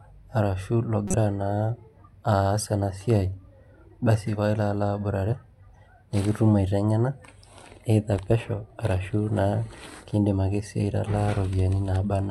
arashu logira naa aas ena siai basi paa ilo aiboitare nikitum aiteng'ena [ccs]either pesho arashu naa kiidim ake sii aitalaa iropiyiani naaba